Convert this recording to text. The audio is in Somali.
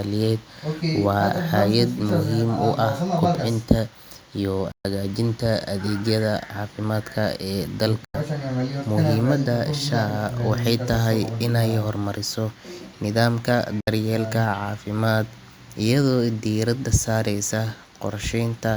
waa hay’ad muhiim u ah kobcinta iyo hagaajinta adeegyada caafimaadka ee dalka. Muhimada SHA waxay tahay inay hormariso nidaamka daryeelka caafimaad iyadoo diiradda saaraysa qorsheynta,